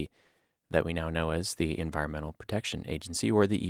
that we now know as the Environmental Protection Agency or the